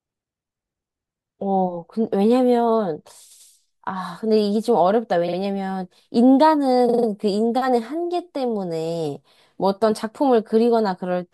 어, 근 왜냐면, 아, 근데 이게 좀 어렵다. 왜냐면, 인간은 그 인간의 한계 때문에, 뭐 어떤 작품을 그리거나 그럴